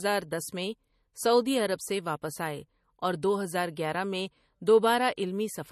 ہزار دس میں سعودی عرب سے واپس آئے اور دو ہزار گیارہ میں دوبارہ علمی سفر